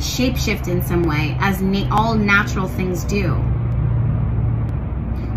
shapeshift in some way, as na all natural things do.